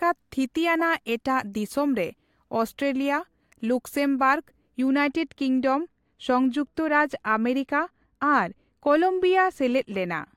ᱛᱷᱤᱛᱤ ᱟᱱᱟᱜ ᱮᱴᱟᱜ ᱫᱤᱥᱚᱢ ᱨᱮ ᱟᱥᱴᱨᱮᱞᱤᱭᱟ, ᱞᱚᱠᱡᱢᱵᱚᱨᱜ, ᱭᱩᱱᱟᱤᱴᱮᱰ ᱠᱤᱸᱜᱰᱚᱢ, ᱥᱚᱸᱭᱩᱠᱚᱛ ᱨᱟᱡᱽ ᱚᱢᱮᱨᱤᱠᱟ ᱟᱨ ᱠᱳᱞᱚᱸᱵᱤᱭᱟ ᱥᱮᱞᱮᱫ ᱞᱮᱱᱟ ᱾